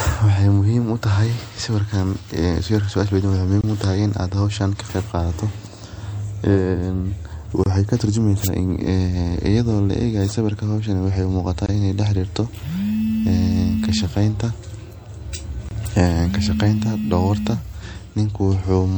muhiim u tahay sawirkan maxee muhiim utahay in aa hoshan ka qeb qadato ee waxee katur jumeysa in ee iyada oo la egayo sawirkan wuxuu muqata in ee daxli rabto kashaqenta ee dogorta niku wuxuu u